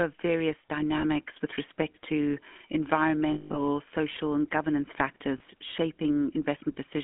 various dynamics with respect to environmental, social, and governance factors shaping investment decisions